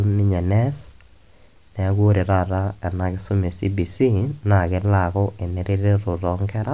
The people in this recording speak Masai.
ninye nees , niaku ore taata ena kisuma ecbc naa kelo aaku enereteto toonkera